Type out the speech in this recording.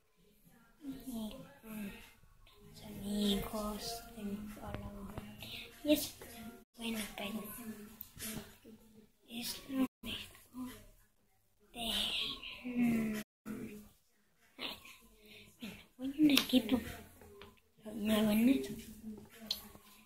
Y, mis amigos, de mi y es bueno, pero es lo mejor de... Mm, bueno, voy a un equipo nuevo en esto.